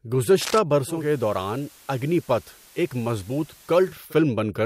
گذشتہ برسوں کے دوران اگنی پتھ ایک مضبوط کلٹ فلم بن کر